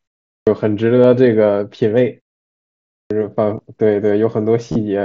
就很值得这个品味，就是反对对，有很多细节